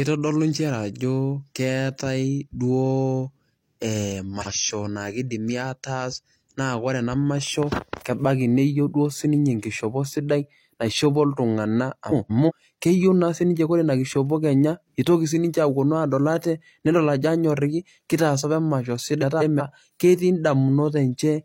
Kitodolu njere ajo keetae duo emasho na kidimi ataas, na ore enamasho kebaki neyieu duo sininye enkishopo sidai, naishopo iltung'anak amu, keyieu na sininche kore inakishopo kenya, itoki sininche aponu adol ate, nidol ajo anyorriki, kitaasa apa emasho sidai metaa, ketii idamunot enche,